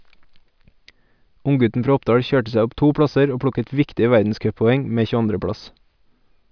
Unggutten fra Oppdal kjørte seg opp to plasser og plukket viktige verdenscuppoeng med 22. plass.